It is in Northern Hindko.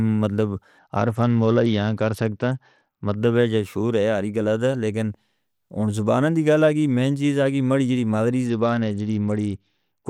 وی کم کر سکدا آں۔ پر ان زباناں دی گل چیت وچ میری مادری زبان سب توں اہم اے، جو میری